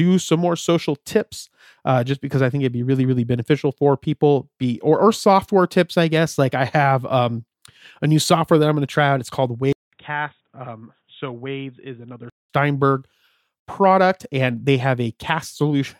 do some more social tips. Uh, just because I think it'd be really, really beneficial for people, be or, or software tips, I guess. Like I have um, a new software that I'm going to try out. It's called Waves Cast. Um, so Waves is another Steinberg product and they have a cast solution